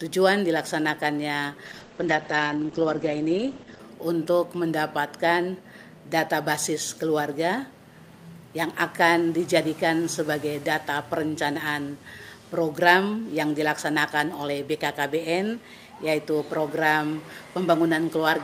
Tujuan dilaksanakannya pendataan keluarga ini untuk mendapatkan data basis keluarga yang akan dijadikan sebagai data perencanaan program yang dilaksanakan oleh BKKBN yaitu program pembangunan